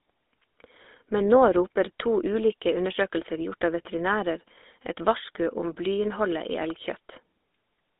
Men nå roper to ulike undersøkelser gjort av veterinærer et varsku om blyinnholdet i elgkjøtt.